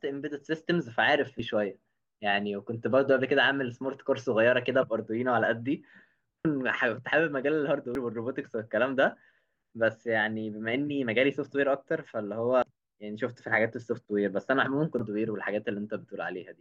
embedded systems فعارف شوية يعني وكنت برضه قبل كده عامل سمارت كور صغيرة كده باردوينو على قدي اصلا ح- كنت حابب مجال الهاردوير والروبوتكس والكلام ده بس يعني بما اني مجالي سوفت وير اكتر فاللي هو يعني شفت في الحاجات السوفت وير بس انا عموما كنت الهاردوير والحاجات اللي انت بتقول عليها دي